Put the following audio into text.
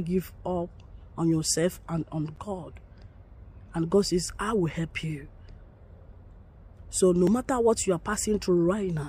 give up on yourself and on God. And God says, I will help you. So no matter what you are passing through right now,